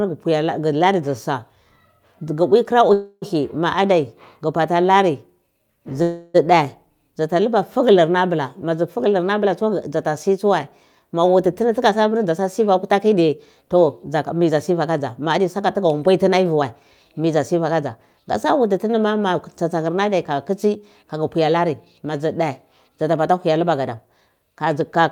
ni ghu lari dzi sa ghu pwi kura uhi maada ghu bata luri dzi deh dzata luba figilirni abila mudzi figilir ni abila tsuwai dza tasi tsuwai ma wati tini apir dzata sivi akwa kara kini to midza sivia ka dza ma adi saka tuga mbwai tini aivi wai mi dza sivi aka dzeh masiya wuti tini ma ma tsan tani adai ka kitsi gaga pwi alari madzi dha dza ta bala huga tuba gadam kagi ka